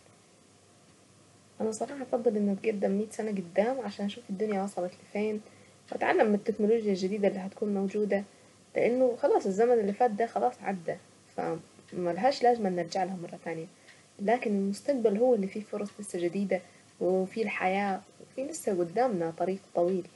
انا بصراحة أفضل ان اتقدم مية سنة قدام عشان اشوف الدنيا وصلت فين. فتعلم من التكنولوجيا الجديدة اللي هتكون موجودة لانه خلاص الزمن اللي فات ده خلاص عدى. ملهاش لازمة نرجع لها مرة تانية لكن المستقبل هو اللي فيه فرص لسه جديدة وفي الحياة وفي ناس اللي قدامنا طريق طويل.